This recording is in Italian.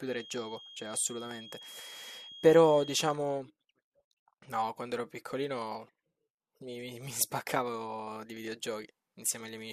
e gioco, cioè assolutamente. Però diciamo, no, quando ero piccolino mi, mi- mi spaccavo di videogiochi insieme agli amici,